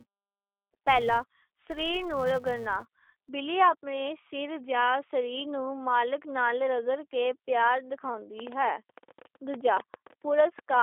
پہلا، سِر نُوں رگڑنا۔ بلی اپنے سِر نُوں مالک نال رگڑ کے پیار دکھاؤندی ہے۔ دوجا، پرر